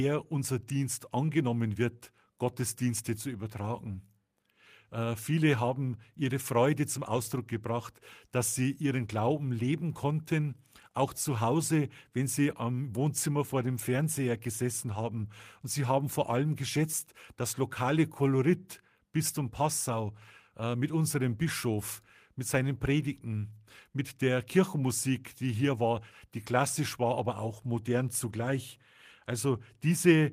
sehr unser Dienst angenommen wird, Gottesdienste zu übertragen. Äh, viele haben ihre Freude zum Ausdruck gebracht, dass sie ihren Glauben leben konnten, auch zu Hause, wenn sie am Wohnzimmer vor dem Fernseher gesessen haben. Und sie haben vor allem geschätzt das lokale Kolorit Bistum Passau äh, mit unserem Bischof, mit seinen Predigten, mit der Kirchenmusik, die hier war, die klassisch war, aber auch modern zugleich. Also diese